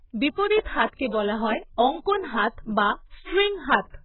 বিপরীত হাতকে বলা হয় অঙ্কন হাত বা স্ট্রিং হাত।